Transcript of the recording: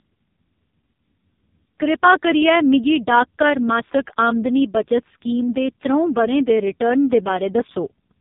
कृपा करियै मिगी डाकघर मासिक आमदनी बचत स्कीम दे त्र'ऊं ब'रें दे रिटर्न दे बारै दस्सो।